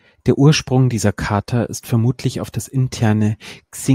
Der Ursprung dieser Kata ist vermutlich auf das interne